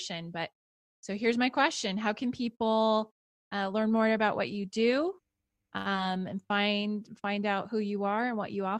But so here's my question How can people uh, learn more about what you do um, and find find out who you are and what you